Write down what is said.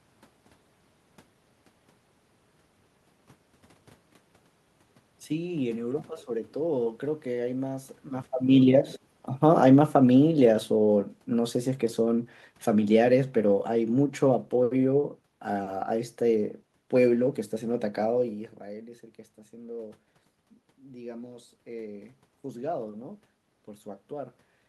Sí, y en Europa sobre todo, creo que hay más, más familias, ajá, hay más familias o no sé si es que son familiares, pero hay mucho apoyo a, a este pueblo que está siendo atacado y Israel es el que está siendo, digamos, eh, juzgado, ¿no? Por su actuar.